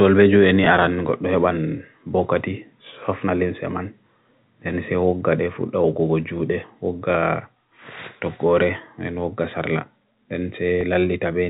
Lotolbe ju eni aran god dohe ban boka di, sofna lim se man. Dense ogade fuda ogogo ju de, ogade tokore en ogade sarla. Dense lalli tabe